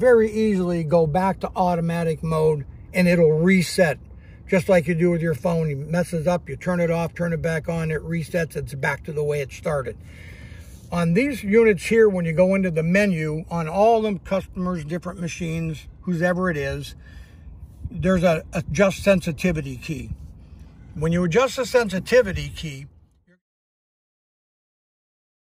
very easily go back to automatic mode and it'll reset just like you do with your phone. It messes up, you turn it off, turn it back on, it resets, it's back to the way it started. On these units here, when you go into the menu, on all the customers, different machines, whosever it is, there's a adjust sensitivity key. When you adjust the sensitivity key, you're gonna get some different functions.